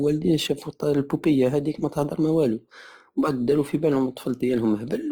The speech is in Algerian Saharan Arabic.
والديه شاف البوبية هاديك ماتهدر ماوالو ومبعد دارو في بالهم الطفل ديالهم هبل